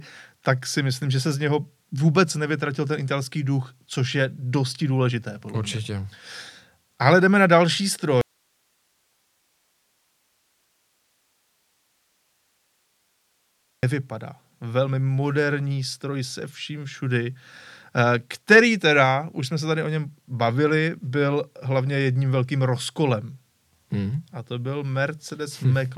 tak si myslím, že se z něho vůbec nevytratil ten italský duch, což je dosti důležité. Podle Určitě. Mě. Ale jdeme na další stroj. nevypadá velmi moderní stroj se vším všudy, eh, který teda, už jsme se tady o něm bavili, byl hlavně jedním velkým rozkolem. Hmm. A to byl Mercedes hmm.